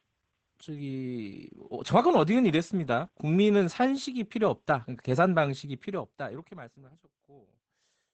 저기 어, 정확한 어디는 이랬습니다. 국민은 산식이 필요 없다. 그러니까 계산 방식이 필요 없다. 이렇게 말씀을 하셨고